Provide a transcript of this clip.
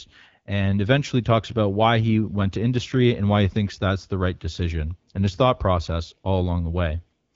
and eventually talks about why he went to industry and why he thinks that's the right decision and his thought process all along the way.